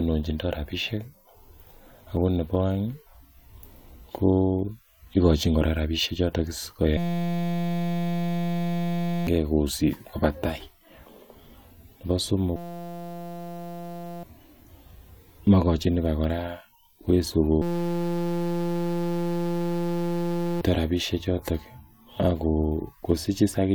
rabinik ih , oko nebaaeng igochin kora rabinik ih ko batai. Mokochin ibak kora uwezo ko rabinik choto kosichis